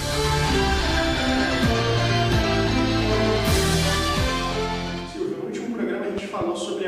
falou sobre